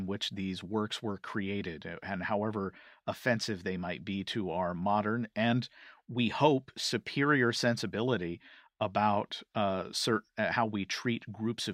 in which these works were created uh, and however offensive they might be to our modern and we hope superior sensibility about uh, uh, how we treat groups of